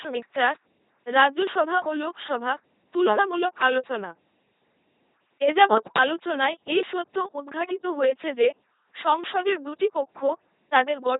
দশমিক চার, রাজ্যসভা ও লোকসভাঃ তুলনামূলক আলোচনা এযাবৎ আলোচনায় এই সত্য উদঘাটিত হয়েছে যে সংসদের দুটি কক্ষ তাদের